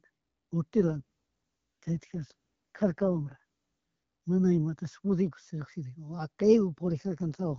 utila chaytijarish jarka wambra mana imatashi pudikusha llukshirini wakaywan purijarkani trabajumu,